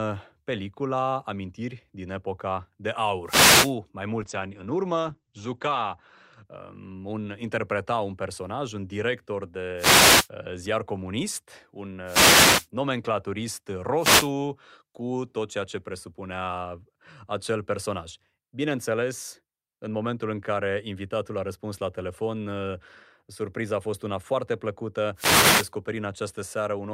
pelicula Amintiri din epoca de aur. Cu mai mulți ani în urmă, juca um, un interpreta un personaj, un director de uh, ziar comunist, un nomenclaturist roșu cu tot ceea ce presupunea acel personaj. Bineînțeles, în momentul în care invitatul a răspuns la telefon, uh, surpriza a fost una foarte plăcută. Veți descoperi în această seară un